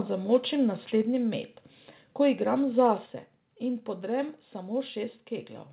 zamočim naslednji met, ko igram zase, in podrem samo šest kegljev.